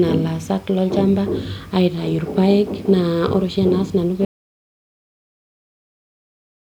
anaa laasak lolchamba aun irpaek ajo naa sinanu kaitasheki